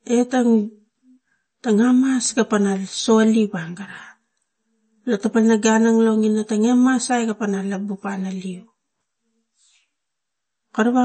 e tang amamas ka pana so li wang kara lo pana gun nang longina amamas at ga pana labuk pana leu, kara